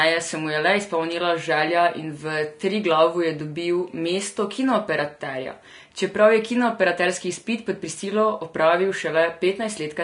se mu je le izpolnila želja in v Triglavu je dobil mesto kinooperaterja, čeprav je kinooperaterski izpit pod prisilo opravil šele petnajst let